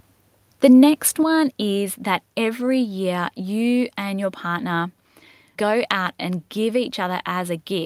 The next one is that every year you and your partner go out and give each other as a